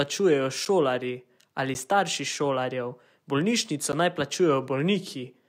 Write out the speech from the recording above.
plačujejo šolarji ali starši šolarjev, bolnišnico naj plačujejo bolniki,